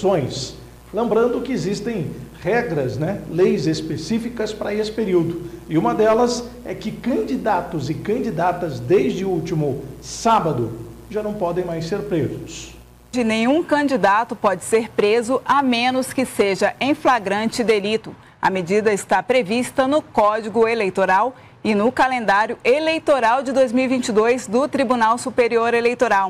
eleições. Lembrando que existem regras, né, leis específicas para esse período. E uma delas é que candidatos e candidatas desde o último sábado já não podem mais ser presos. De nenhum candidato pode ser preso a menos que seja em flagrante delito. A medida está prevista no Código Eleitoral e no calendário eleitoral de 2022 do Tribunal Superior Eleitoral.